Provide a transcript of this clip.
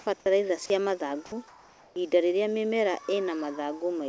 bataraitha cia mathangũ ihinda rĩrĩa mĩmera ĩna mathangũ